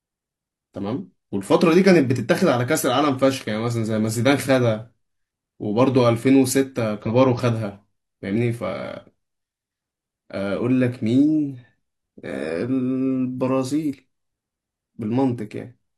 تمام والفترة دي كانت بتتاخد على كأس العالم فشخ يعني مثلا زي ما زيدان خدها وبرضه 2006 كانافارو خدها فاهمني فأقول لك مين آه، البرازيل بالمنطق يعني